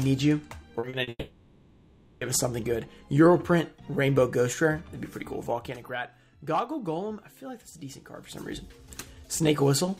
need you. We're gonna give us something good. Europrint, Rainbow Ghost Rare, that'd be pretty cool. Volcanic Rat. Goggle Golem, I feel like that's a decent card for some reason. Snake Whistle.